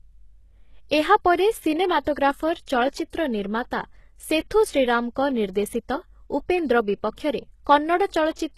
ଏହା ପରେ ସିନେମାଟୋଗ୍ରାଫର ଚଳଚ୍ଚିତ୍ର ନିର୍ମାତା ସେଥୁ ଶ୍ରୀରାମଙ୍କ ନିର୍ଦ୍ଦେଶିତ 'ଉପେନ୍ଦ୍ର' ବିପକ୍ଷରେ କନ୍ନଡ ଚଳଚ୍ଚିତ୍ର